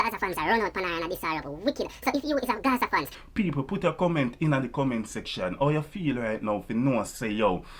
Gaza fans are run out Panara and this are up wicked. So if you is a Gaza fans, people put a comment in the comment section how you feel right now if you know say yo